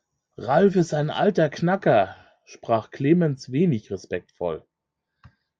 Ralf ist ein alter Knacker, sprach Clemens wenig respektvoll.